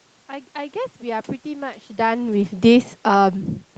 I I guess we are pretty much done with this um